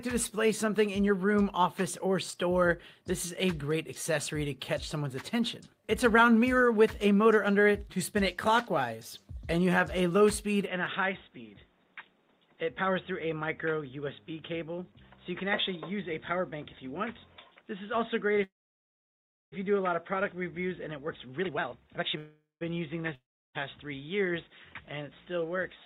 to display something in your room, office, or store, this is a great accessory to catch someone's attention. It's a round mirror with a motor under it to spin it clockwise, and you have a low speed and a high speed. It powers through a micro USB cable, so you can actually use a power bank if you want. This is also great if you do a lot of product reviews and it works really well. I've actually been using this past three years and it still works. I highly recommend it